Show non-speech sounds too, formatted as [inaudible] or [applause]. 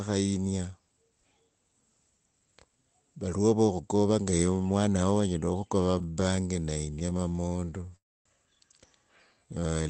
vakhyinia valiwo vokhukova enga ewe mwanawo anyela khukova mbanki neinia mamondo [hesitation]